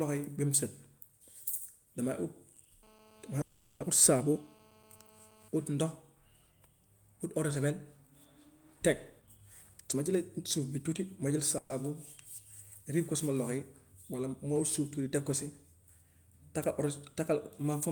loxo yi ba mu set damay ut, damay ut saabu, ut ndox, ut eau de javel teg. Su ma jëlee ut suuf bi tuuti ma jël saabu riig ko suma loxo yi walla ma ut suuf tuuti teg ko si tàqal odu- taqal ma fo-